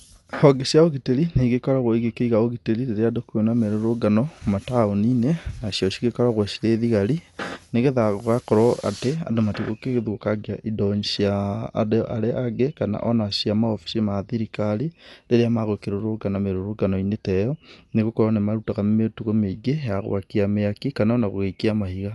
Honge cia ũgitĩri, nĩ igĩkoragwo igĩkĩiga ũgitĩri rĩrĩa andũ kwĩna mĩrũrũngano, mataũni-inĩ, nacio cigĩkoragwo cirĩ thigari, nĩgetha gũgakorwo atĩ andũ matigũgĩthũkangia indo cia andũ arĩa angĩ kana o na cia maobici ma thirikari, rĩrĩa magũkĩrũrũngana mĩrũrũngano ta ĩyo nĩ gũkorwo nĩ makĩrutaga mĩtugo mĩingĩ ya gwakia mĩaki, kana ona gũgĩikia mahiga.